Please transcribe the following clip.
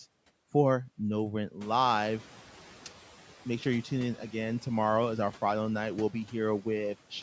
for no rent live make sure you tune in again tomorrow as our Friday night. We'll be here with